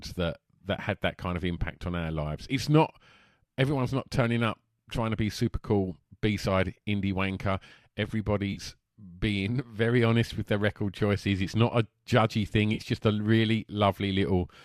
that that had that kind of impact on our lives. It's not everyone's not turning up trying to be super cool B-side indie wanker. Everybody's being very honest with their record choices. It's not a judgy thing. It's just a really lovely little